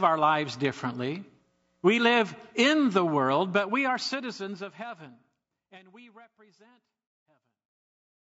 our lives differently. We live in the world, but we are citizens of heaven, and we represent heaven.